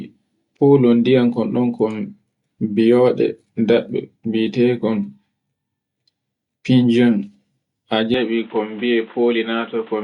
folon diyam koldom kolɗom kol biyoɗe dadde mbietekom fijan a jabi konbiye foli na to